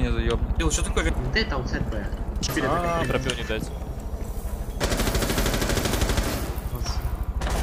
снизу ёбнуть. Бил, что такое винты? Винты это аутсайд Б. отбежать. Пропил не дать.